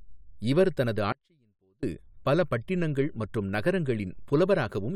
இவர் தனது பல பட்டிணங்கள் மற்றும் நகரங்களின் புலவராகவும்